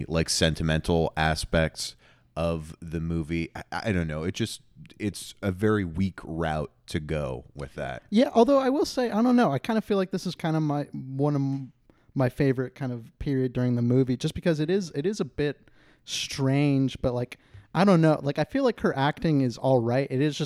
like sentimental aspects of the movie. I, I, don't know. It just it's a very weak route to go with that. Yeah, although I will say I don't know. I kind of feel like this is kind of my one of my favorite kind of period during the movie just because it is it is a bit strange but like I don't know. Like I feel like her acting is all right. It is just